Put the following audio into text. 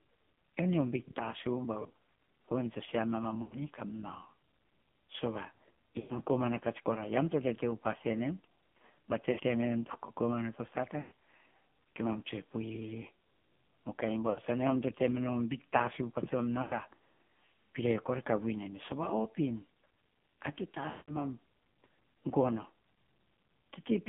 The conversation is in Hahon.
ene o bik tasu bauvu. Povena ne to e amiam pa moni kam nao. Sava, ean komana kora, ean to tete upas e nem? Pats te nem to kokoma von to sata. Kemam, tose, pue mukai bauvu san, emam to tenoma o bik tasu, pa tse mam nao ka pirai kora ka vuinem, sova opin, akita nemam gono. Tete